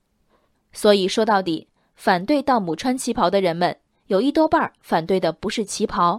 所以说到底，反对盗母穿旗袍的人们有一多半反对的不是旗袍，